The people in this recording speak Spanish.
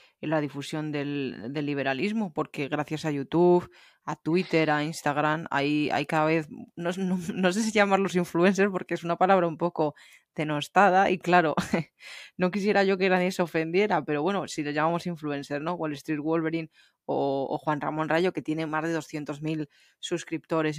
en la difusión del, liberalismo, porque gracias a YouTube, a Twitter, a Instagram, hay, hay cada vez, no, sé si llamarlos influencers porque es una palabra un poco denostada y claro, no quisiera yo que nadie se ofendiera, pero bueno, si le llamamos influencer, ¿no? Wall Street Wolverine o, Juan Ramón Rayo, que tiene más de 200.000 suscriptores